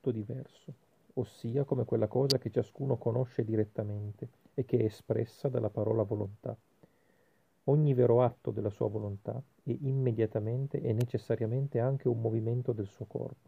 diverso, ossia come quella cosa che ciascuno conosce direttamente e che è espressa dalla parola volontà. Ogni vero atto della sua volontà è immediatamente e necessariamente anche un movimento del suo corpo.